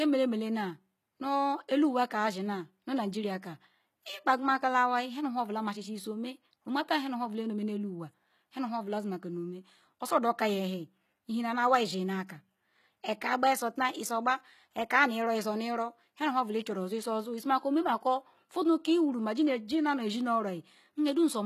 emeneme now nu ke nugeria kam ikpaqumakala awai nhe nu nhe obula masisi izuome nhe nu nhe obula be ne me elunwa esiqunome osadoyayi ewhi ihena awai zinaka eka eqbaso taa izu agba beka ki nuriru inoriru nhe nu nhe obulu ochu ru osu iyo osu iyemako uudu keworu gina ezinouoro nhe dumi